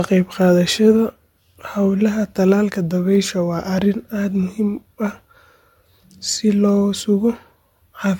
qaybqaadashada hawlaha tallaalka dabaysha waa arrin aad u muhiim ah si loo sugo